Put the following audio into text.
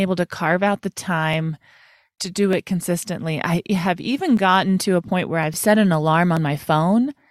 able to carve out the time to do it consistently. I have even gotten to a point where I've set an alarm on my phone